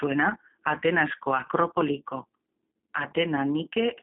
Atenasko Akropoliko Atena Nike